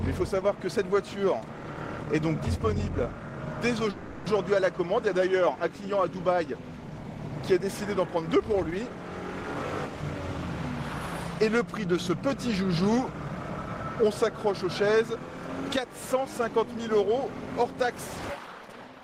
il faut savoir que cette voiture est donc disponible dès aujourd'hui à la commande. Il y a d'ailleurs un client à Dubaï qui a décidé d'en prendre deux pour lui. Et le prix de ce petit joujou, on s'accroche aux chaises, 450 000 euros hors taxe.